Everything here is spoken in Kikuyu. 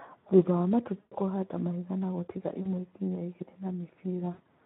Thutha wa matunda kũhanda mahiga na gũtiga ĩmwe nginya igĩrĩ na mũbira